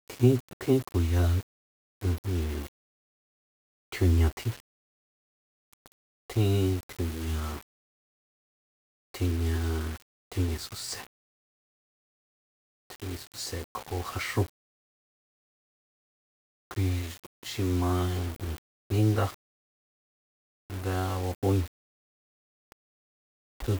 Kji- kjin tkuya ijin tjiuña tjin- tjin tjiuña- tjiuña suse tjiuña suse kjo jaxúu kui xi ma nindá nga bajóña